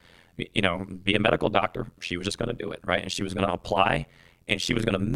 you know be a medical doctor she was just going to do it right and she was going to apply and she was going to